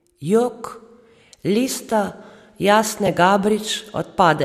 Jok, lista Jasne Gabrič odpade.